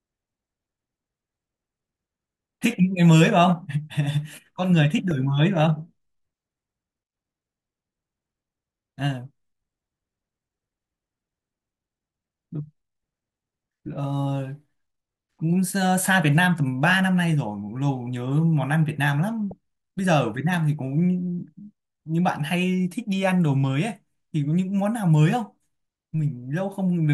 thích những cái mới phải không con người thích đổi mới phải không à, ờ, cũng xa xa Việt Nam tầm 3 năm nay rồi lâu nhớ món ăn Việt Nam lắm bây giờ ở Việt Nam thì cũng như bạn hay thích đi ăn đồ mới ấy thì có những món nào mới không mình lâu không được